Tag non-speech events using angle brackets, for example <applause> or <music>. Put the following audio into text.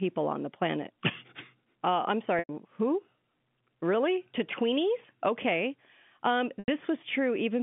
people on the planet. <laughs> uh, I'm sorry, who? Really? To tweenies? Okay. Um, this was true even